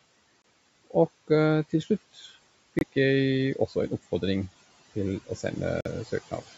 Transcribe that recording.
Og til slutt fikk jeg også en oppfordring til å sende søknad.